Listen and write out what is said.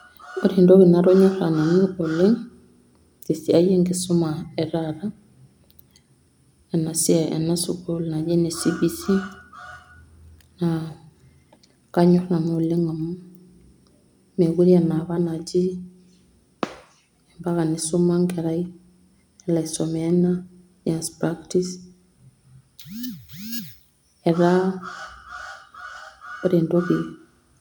Ore entoki natonyora nanu oleng, tesiai enkisuma etata, na ena sukul naji ene CBC na kanyorr nanu oleng amu mokire aa enapa anji, mpaka nisuma enkerai nias practice. eta ore